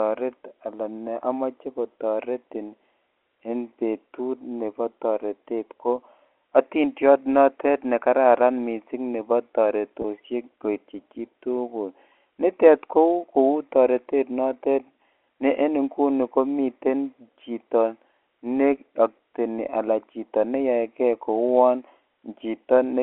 otoret alaa neomoche kotoretin en betut nebo toretet ko otindiot notet nekararan mising nebo toretoshek koityi chitukul, nitet ko kouu toretet notet notet ne en ing'uni jkomiten chito nee okteni anan chito neyoeke kouon chito ne